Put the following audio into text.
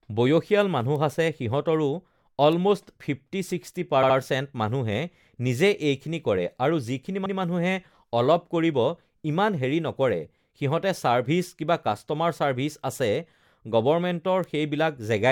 বয়সীয়াল মানুহ আছে সিহঁতৰো অলম'ষ্ট ফিফটি ছিক্সটি পাৰ্চেন্ট মানুহে নিজে এইখিনি কৰে আৰু যিখিনি মানুহে অলপ কৰিব ইমান হেৰি নকৰে সিহঁতে চাৰ্ভিছ কিবা কাষ্টমাৰ চাৰ্ভিছ আছে গৱৰ্মেন্টৰ সেইবিলাক জেগাই